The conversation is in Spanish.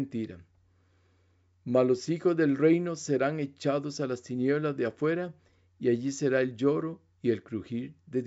mentira. Mas los hijos del reino serán echados a las tinieblas de afuera, y allí será el lloro y el crujir de